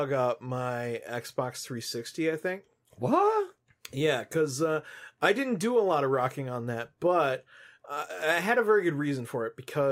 up my Xbox 360, I think. What? Yeah, cuz uh I didn't do a lot of rocking on that, but I had a very good reason for it